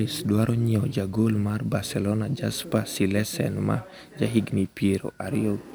dwaro nyiewo jagol mar Barcelona Jasper Cillesen ma ja higni piero ariyo